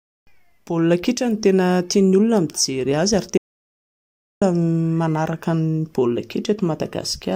Baolina kitra no tena tian'ny olona ny mijery azy ary olona no manaraka ny baolina kitra eto Madagasikara